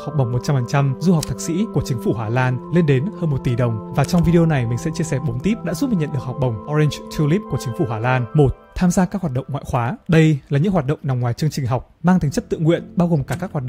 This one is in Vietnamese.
học bổng 100% du học thạc sĩ của chính phủ Hà Lan lên đến hơn 1 tỷ đồng và trong video này mình sẽ chia sẻ 4 tip đã giúp mình nhận được học bổng Orange Tulip của chính phủ Hà Lan. một Tham gia các hoạt động ngoại khóa. Đây là những hoạt động nằm ngoài chương trình học mang tính chất tự nguyện bao gồm cả các hoạt